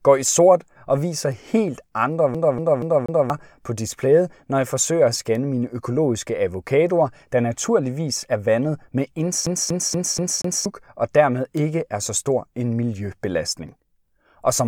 går i sort og viser helt andre på displayet, når jeg forsøger at scanne mine økologiske avocadoer, der naturligvis er vandet med indsamlet duk og dermed ikke er så stor en miljøbelastning. Og som